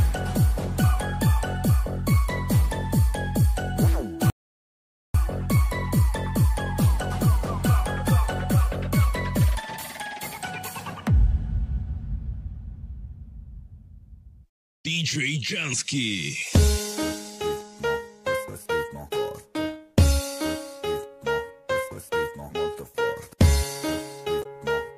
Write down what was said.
DJ